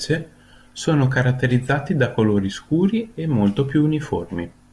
sono caratterizzati da colori scuri e molto più uniformi.